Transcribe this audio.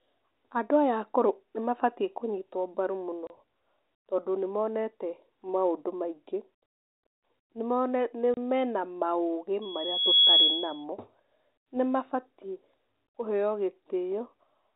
Andũ aya akũrũ nĩmabatiĩ kũnyitwo mbaru mũno tondũ nĩmonete maũndũ maingĩ. Nĩmonete mena maũgĩ marĩa tũtarĩ namo, nĩmabatiĩ kũheo gĩtĩo,